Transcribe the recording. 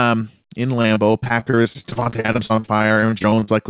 Um, in Lambeau, Packers, Davante Adams on fire, Aaron Jones likely